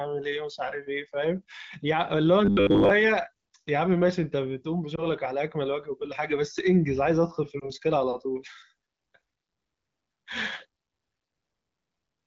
عامل ايه ومش عارف ايه فاهم يع... اللي هو انا جوايا يا عم ماشي انت بتقوم بشغلك على اكمل وجه وكل حاجه بس انجز عايز ادخل في المشكله على طول